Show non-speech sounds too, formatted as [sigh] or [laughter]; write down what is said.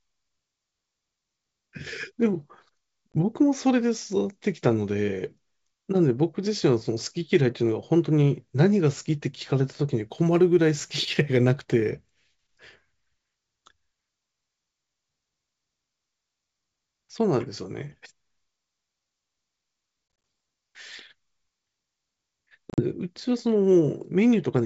[laughs] でも僕もそれで育ってきたので、なんで僕自身はその好き嫌いっていうのが本当に何が好きって聞かれた時に困るぐらい好き嫌いがなくて、そうなんですよね。でうちはそのもうメニューとか